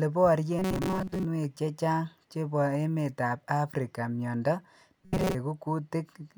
oleboryen emotunwek chechang cheboemetab Africa miondo niregu kutik